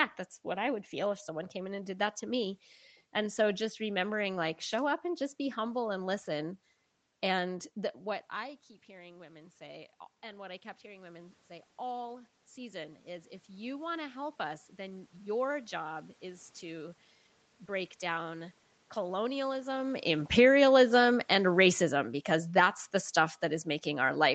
That's what I would feel if someone came in and did that to me. And so just remembering like show up and just be humble and listen and what I keep hearing women say, and what I kept hearing women say all season, is if you want to help us, then your job is to break down colonialism, imperialism, and racism, because that's the stuff that is making our life